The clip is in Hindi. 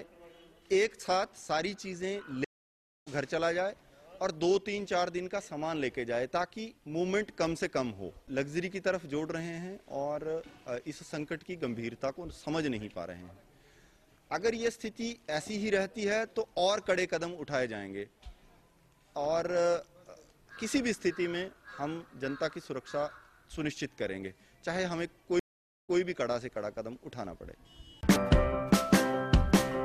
एक साथ सारी चीज़ें घर चला जाए और दो तीन चार दिन का सामान लेके जाए ताकि मूवमेंट कम से कम हो लग्जरी की तरफ जोड़ रहे हैं और इस संकट की गंभीरता को समझ नहीं पा रहे हैं अगर ये स्थिति ऐसी ही रहती है तो और कड़े कदम उठाए जाएंगे और किसी भी स्थिति में हम जनता की सुरक्षा सुनिश्चित करेंगे चाहे हमें कोई भी कड़ा से कड़ा कदम उठाना पड़े